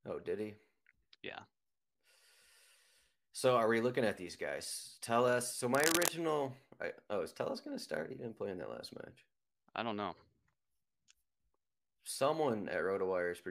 Oh, did he? Yeah. So are we looking at these guys? Telles. So my original. I, oh, is Telles going to start? He didn't play in that last match. I don't know. Someone at RotoWire is